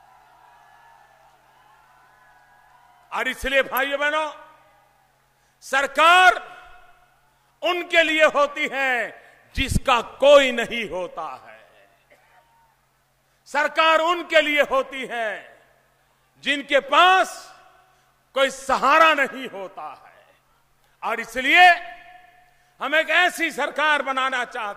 और इसलिए भाइयों बहनों सरकार उनके लिए होती है जिसका कोई नहीं होता है सरकार उनके लिए होती है जिनके पास कोई सहारा नहीं होता है और इसलिए हम एक ऐसी सरकार बनाना चाहते